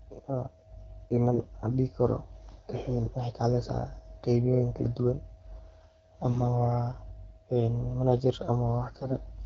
inan in aa dihi karo maxee ka hadleysa waxyala kala duwan waxyalahas